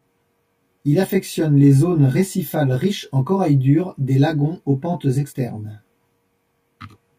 Il affectionne les zones récifales riches en corail dur des lagons aux pentes externes.